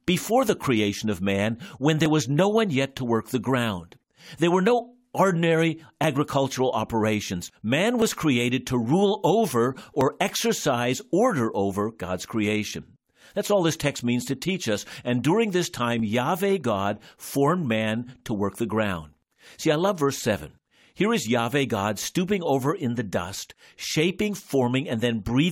before the creation of man when there was no one yet to work the ground. There were no ordinary agricultural operations. Man was created to rule over or exercise order over God's creation. That's all this text means to teach us. And during this time, Yahweh God formed man to work the ground. See, I love verse 7. Here is Yahweh God stooping over in the dust, shaping, forming, and then breathing